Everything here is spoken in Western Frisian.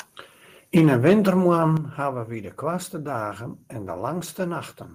Yn 'e wintermoannen hawwe wy de koartste dagen en de langste nachten.